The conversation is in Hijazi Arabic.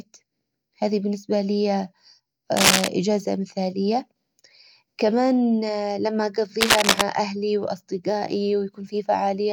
هذي بالنسبة لي اه اجازة مثالية. كمان لما اقظيها مع اهلي واصدقائي ويكون في فعاليات